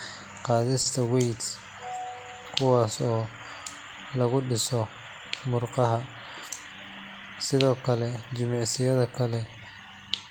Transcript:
qaadista weights kuwaas oo lagu dhiso murqaha. Sidoo kale, jimicsiyada kala